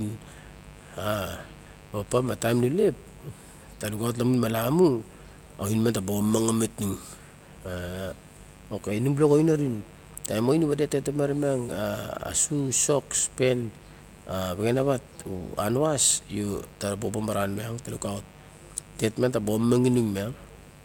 Opa ma taim nulep, ta lukaut la mun malamu oin ta ba omamang omet nung. Okay inung balok a oin orin. taim oin nu wade a tet tomare miang a su sock, pen a vexen a vat o han wasuta baba maran miang lukaut. Tet miang ta ba omamang i nung miang.